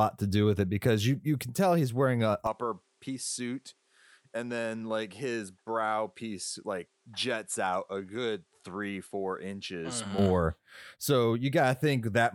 lot to do with it because you you can tell he's wearing a upper piece suit, and then like his brow piece like jets out a good three four inches mm-hmm. more so you gotta think that